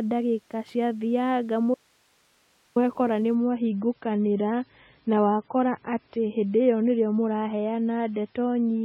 ndagĩka ciathiaga wakora nĩ mwahingũkanĩra, nawakora atĩ hĩndĩ ĩyo nĩrwo mũraheyana ndeto